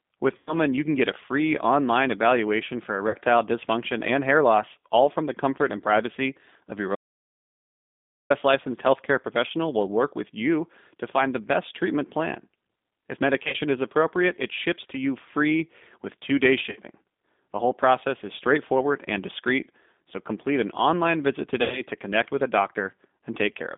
With Roman, you can get a free online evaluation for erectile dysfunction and hair loss, all from the comfort and privacy of your U.S. licensed healthcare professional will work with you to find the best treatment plan. If medication is appropriate, it ships to you free with two day shipping. The whole process is straightforward and discreet, so complete an online visit today to connect with a doctor and take care of